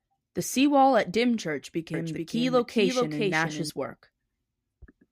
The seawall at Dymchurch became a key location in Nash's work.